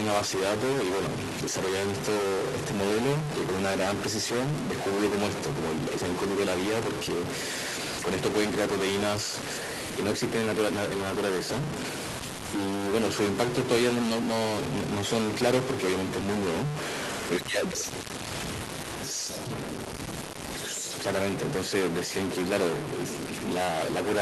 a base de datos y bueno, desarrollaron esto, este modelo que con una gran precisión descubrió como esto, como el, el decían el código de la vida, porque con esto pueden crear proteínas que no existen en la, natura- en la naturaleza. Y bueno, sus impactos todavía no, no, no, no- no son claros porque obviamente es muy nuevo, pero ya es- es- claramente, entonces decían que, claro, es- la, la cura